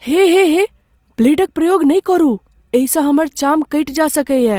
हे..हे हे, ब्लेडक प्रयोग नहि करू। एहिसँ हमर चाम कटि जा सकैयै।